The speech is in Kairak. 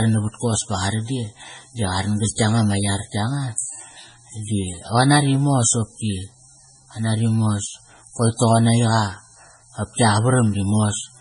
ran navat kos pa qarade, di qa ran gal yanga ma yar yanga, di qa nari mos opki. Qa nari mos, koi toqom aiqa opki a varam di mos.